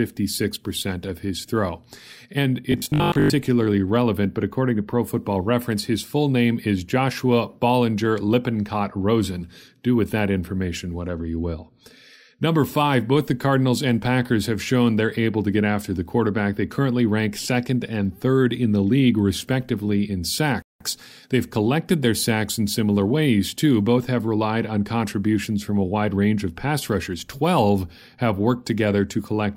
56% of his throw. And it's not particularly relevant, but according to Pro Football Reference, his full name is Joshua Bollinger Lippincott Rosen. Do with that information whatever you will. Number five, both the Cardinals and Packers have shown they're able to get after the quarterback. They currently rank second and third in the league, respectively, in sacks. They've collected their sacks in similar ways, too. Both have relied on contributions from a wide range of pass rushers. Twelve have worked together to collect